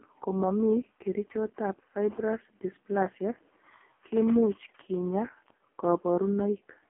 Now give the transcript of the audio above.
komomi kerichotab fibrous dysplasia, kimuch kinya koboruonik.